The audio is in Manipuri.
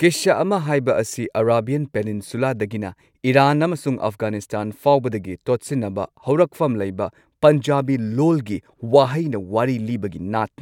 ꯀꯤꯁꯁꯥ ꯑꯃ ꯍꯥꯏꯕ ꯑꯁꯤ ꯑꯔꯥꯕꯤꯌꯥꯟ ꯄꯦꯅꯤꯟꯁꯨꯂꯥꯗꯒꯤꯅ ꯏꯔꯥꯟ ꯑꯃꯁꯨꯡ ꯑꯐꯘꯥꯅꯤꯁꯇꯥꯟ ꯐꯥꯎꯕꯗꯒꯤ ꯇꯣꯠꯁꯤꯟꯅꯕ ꯍꯧꯔꯛꯐꯝ ꯂꯩꯕ ꯄꯟꯖꯥꯕꯤ ꯂꯣꯜꯒꯤ ꯋꯥꯍꯩꯅ ꯋꯥꯔꯤ ꯂꯤꯕꯒꯤ ꯅꯥꯠꯅꯤ꯫